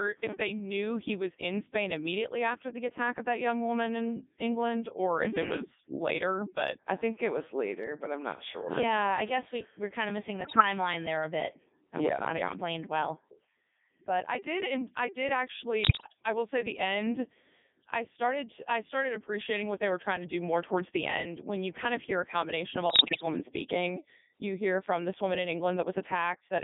if they knew he was in Spain immediately after the attack of that young woman in England or if mm-hmm. it was later, but I think it was later, but I'm not sure. Yeah, I guess we we're kind of missing the timeline there a bit. That yeah, was not yeah. explained well. But I did and I did actually I will say the end I started I started appreciating what they were trying to do more towards the end when you kind of hear a combination of all of these women speaking you hear from this woman in England that was attacked that